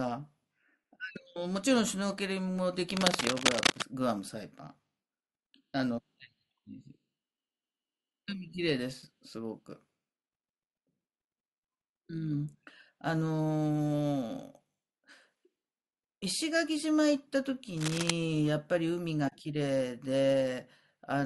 か。もちろんシュノーケリングもできますよ、グアム、グアム、サイパン。あの、海綺麗です、すごく。うん。あのー石垣島行った時に、やっぱり海が綺麗で、あ